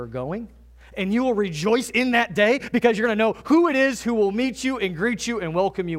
are going. And you will rejoice in that day because you're going to know who it is who will meet you and greet you and welcome you